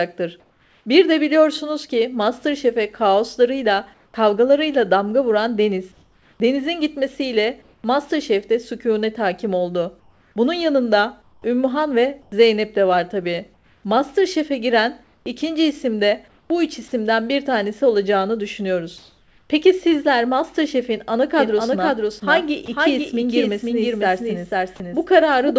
olacaktır. Bir de biliyorsunuz ki Masterchef'e kaoslarıyla, kavgalarıyla damga vuran Deniz. Deniz'in gitmesiyle Masterchef'te sükunet hakim oldu. Bunun yanında Ümmühan ve Zeynep de var tabi. Masterchef'e giren ikinci isim de bu üç isimden bir tanesi olacağını düşünüyoruz. Peki sizler MasterChef'in ana kadrosuna hangi iki ismin girmesini istersiniz? Bu kararı doğru